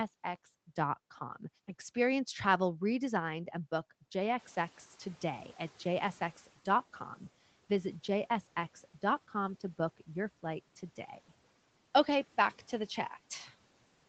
JSX.com. Experience travel redesigned and book JSX today at JSX.com. Visit JSX.com to book your flight today. Okay, back to the chat.